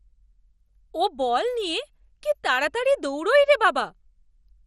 ও ball নিয়ে কি তাড়াতাড়ি দৌড়ায় রে বাবা!